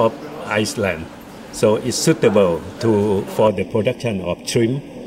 of Iceland. So it's suitable to for the production of shrimp.